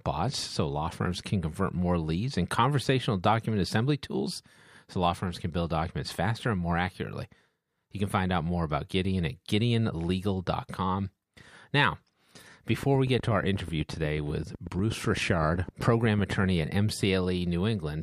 so law firms can convert more leads and conversational document assembly tools so law firms can build documents faster and more accurately. You can find out more about Gideon at gideonlegal.com. Now, before we get to our interview today with Bruce Richard, program attorney at MCLE New England,